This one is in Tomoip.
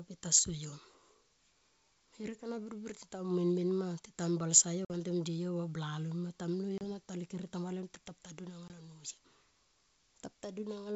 pe ti ta soyo. Herek ana birbir teta umen men ma ta malasa yo vantem die yo vantem blalon ma. Tomlo yona ta likere tambali tita pu ta dun alo nuye. Ta puta dun alo